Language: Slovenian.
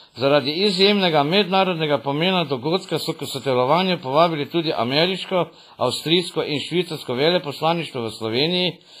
Zaradi izjemnega mednarodnega pomena dogodka so k sodelovanju povabili tudi ameriško, avstrijsko in švicarsko veleposlaništvo v Sloveniji,